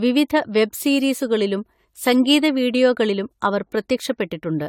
വിവിധ വെബ് സീരീസുകളിലും സംഗീത വീഡിയോകളിലും അവർ പ്രത്യക്ഷപ്പെട്ടിട്ടുണ്ട്.